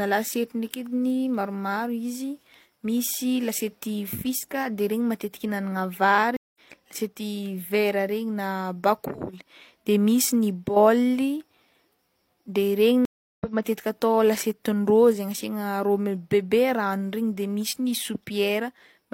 lasiety ndraiky ediny misy lasiety fiasaka de regny matetiky ihinanagna vary, lasiety vera regny na bakoly, de misy ny baoly de regny mat- matetika atao lasietin-drô zaigny asiagna rô me- bebe ranonyregny de misy sopiera